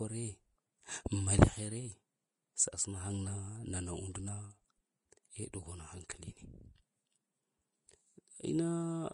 re malha re, sasəna haŋ na nana undu na eh ɗuhwana hankalini. Ina